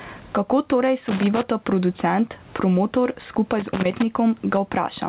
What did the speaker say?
Kako torej sobivata producent, promotor skupaj z umetnikom, ga vprašam.